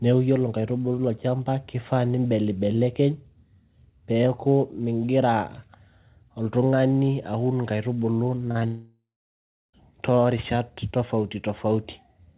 neeku yiolo inkaitubulu tolchamba kifaa nimbelibelekeny peeku mingira oltung'ani aun inkaitubulu toorishat tofauti tofauti